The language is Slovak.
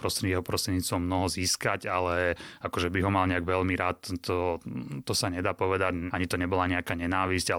prostrední, jeho prostrednícom mnoho získať, ale akože by ho mal nejak veľmi rád, to, to sa nedá povedať, ani to nebola nejaká nenávisť,